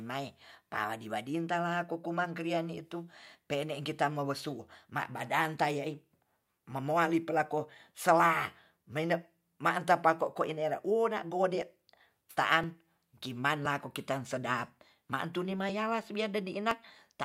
remai padi wadi talanto koman ni tu pe'ne kita mowesu ma badang ta ya'i momoai pelako sela menep ma'ta pako'ko inelep una gode ta'an kima lako kitan sedapmantu ne maiyala biar dedina